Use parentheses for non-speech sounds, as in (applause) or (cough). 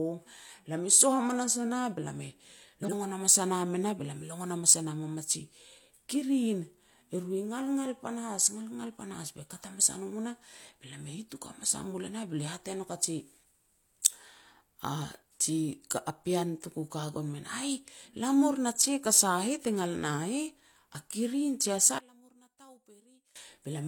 Lam i soh hamanas e nah tara bong, longon hamas a nam e nah, longon has e nam a mij kirin. Eru i ngalngal panahas ngalngal panahas, be kat hamas a no nah be lam e hituk hamas a mul e nah be lia hat e nouk a ji (hesitation) ji pean tuku ka gon men, "Aih, la mu ri na jek a sa heh te ngal na heh, kirin jia sah, la mu ri na taup eri." Be lam